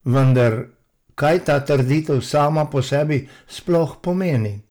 Vendar, kaj ta trditev sama po sebi sploh pomeni?